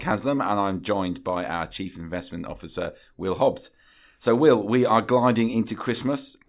Haslam, and I'm joined by our Chief Investment Officer, Will Hobbs. So, Will, we are gliding into Christmas.